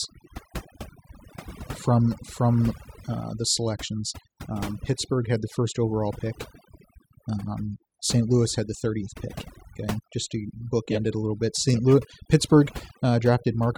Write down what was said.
from, from uh, the selections. Um, Pittsburgh had the first overall pick, um, St. Louis had the 30th pick just to bookend yep. it a little bit. St. Louis, Pittsburgh uh, drafted Marc